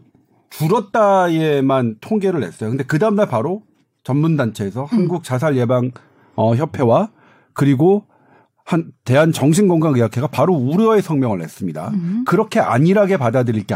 줄었다에만 통계를 냈어요. 근데 그 다음날 바로 전문단체에서 음. 한국 자살 예방 어, 협회와 그리고 한 대한 정신건강의학회가 바로 우려의 성명을 냈습니다. 음. 그렇게 안일하게 받아들일 게